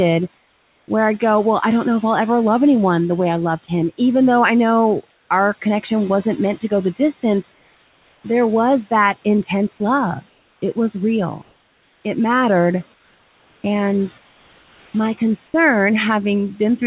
did, where I'd go, Well, I don't know if I'll ever love anyone the way I loved him. Even though I know our connection wasn't meant to go the distance, there was that intense love. It was real, it mattered. And my concern, having been through